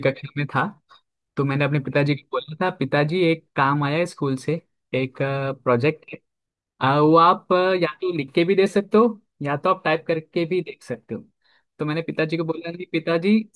कक्षा में था तो मैंने अपने पिताजी को बोला था पिताजी एक काम आया है स्कूल से एक प्रोजेक्ट है आ, वो आप आ, या तो लिख के भी दे सकते हो या तो आप टाइप करके भी देख सकते हो तो मैंने पिताजी को बोला नहीं पिताजी